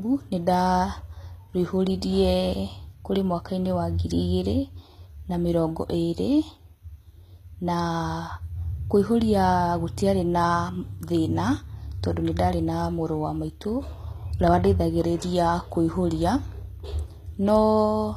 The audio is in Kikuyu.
nĩ ndarũihũririe kũrĩ mwaka-inĩ wa ngiri igĩrĩ na mĩrongo ĩrĩ, na kũihũria gũtiarĩ na thĩna tondũ nĩ ndarĩ na mũrũ wa maitũ, ũrĩa wa ndeithagĩrĩria kũiyũria, no